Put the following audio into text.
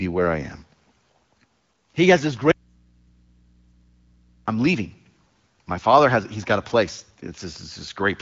be where I am. He has this great I'm leaving. My father has, he's got a place. It's this, it's this great